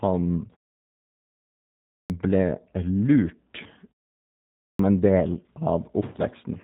han ble lurt en del av oppveksten.